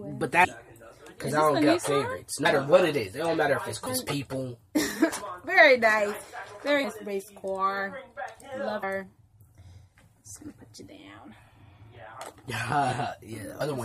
But that's Cause I don't get favorites. Car? matter what it is, it don't matter if it's one. it's people. Very nice. Very nice race car. Love her. Just gonna put you down. yeah, yeah. the other